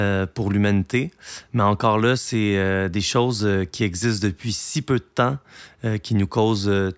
euh, pour l'humanité, mais encore là, c'est des choses qui existent depuis si peu de temps, qui nous causent